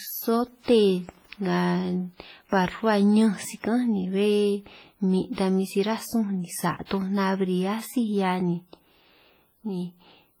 sote nga ba rruhua ñánj sika'án ni bé mmin' ta min si ránj sunj sa' toj nabri atsíj 'hia ni, ni